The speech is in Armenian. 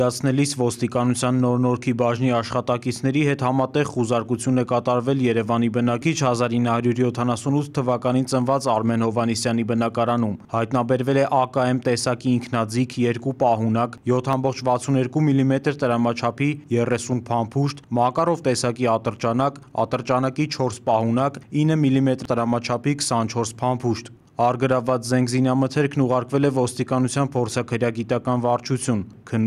իրացնելիս ոստիկանության նորնորքի բաժնի աշխատակիցների հետ համատեղ խուզարկություն է կատարվել Երևանի բնակիչ 1978 թվականին ծնված Արմեն Հովանիսյանի բնակարանում։ Հայտնաբերվել է ԱԿՄ տեսակի ինքնաձիգ 2 պահունակ, 7.62 մմ տրամաչափի 30 փամփուշտ, Մակարով տեսակի ատրճանակ, ատրճանակի 4 պահունակ, 9 մմ տրամաչափի 24 փամփուշտ։ Արգրաված զենգզինամթերքն ուղարկվել է ոստիկանության փորձաքրյա գիտական վարչություն։